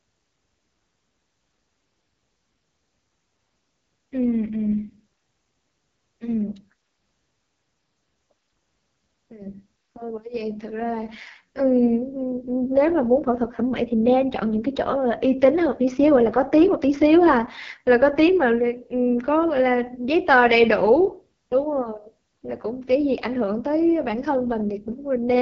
ừ ừ ừ ừ thôi bởi vậy thật ra là ừ, ừ, nếu mà muốn phẫu thuật thẩm mỹ thì nên chọn những cái chỗ là uy tín hơn một tí xíu gọi là có tiếng một tí xíu ha là có tiếng mà ừ, có gọi là giấy tờ đầy đủ đúng rồi là cũng cái gì ảnh hưởng tới bản thân mình thì cũng